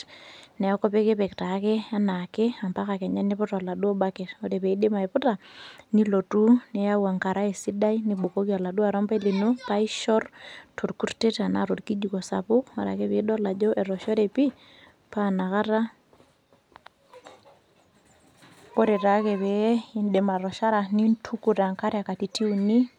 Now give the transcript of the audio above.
neaku ipikipik taake anaake ompaka kenya neiput oladuo baket. Ore peeidip aiputa nilotu niyau enkarai sidai nibukoki oladuo arampai lino paaishorr tolkurtet anaa tolkijiko sapuk ore ake pidol ajo etoshore pii paanakata, ore taake pee indip atoshora nintuku tenkare katitin uni